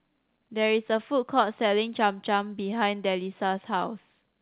there is a food court selling Cham Cham behind Delisa's house